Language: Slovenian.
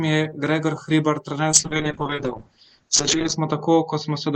je Gregor Hribar, trener Slovenije povedal: "Začeli smo tako, kot smo se